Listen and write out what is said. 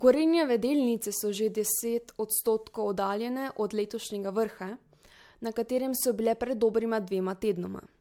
Gorenjeve delnice so že deset odstotkov oddaljene od letošnjega vrha, na katerem so bile pred dobrima dvema tednoma.